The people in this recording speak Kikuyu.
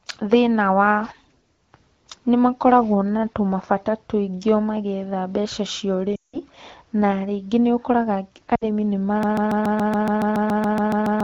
thĩna wa nĩ makoragwo na tũmabata tũingĩ o magĩetha mbeca cia ũrĩmi, na rĩngĩ nĩ ũkora arĩmi nĩ mararĩha